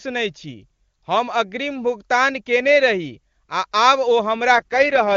नहि छी। हम अग्रिम भुगतान केने रही आ आब ओ हमरा कहि रहल